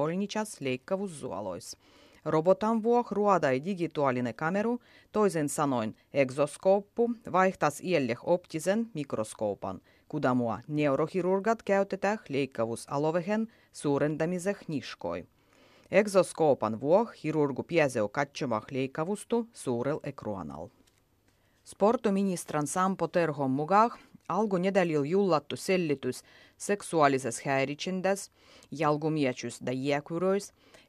bolnichas leikkavuuszuolois. Robotan vuok ruodai digitaalinen kameru, toisen sanoin eksoskooppu, vaihtas ielleh optisen mikroskoopan, kudamua neurohirurgat käytetään leikkavusalovehen suurentamiseh niskoi. Eksoskoopan vuok hirurgu pieseu katsomah leikkavustu suurel ekruanal. Sportoministran Sampo Terhon mukaan Algonia delil jullattu sellitys seksuaalisessa häiritsindäs jalgumieçys da iäkyröis